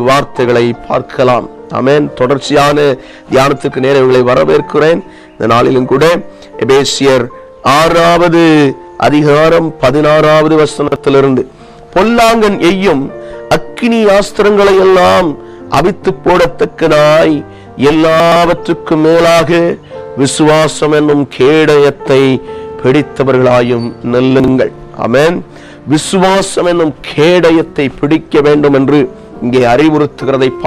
வார்த்தைகளை பார்க்கலாம் அமேன் தொடர்ச்சியான தியானத்துக்கு நேர வரவேற்கிறேன் இந்த நாளிலும் கூட எபேசியர் ஆறாவது அதிகாரம் பதினாறாவது வசனத்திலிருந்து பொல்லாங்கன் எய்யும் அக்கினி ஆஸ்திரங்களை எல்லாம் அவித்து நாய் எல்லாவற்றுக்கும் மேலாக விசுவாசம் என்னும் கேடயத்தை பிடித்தவர்களாயும் நெல்லுங்கள் அமேன் விசுவாசம் என்னும் கேடயத்தை பிடிக்க வேண்டும் என்று இங்கே அறிவுறுத்துகிறதை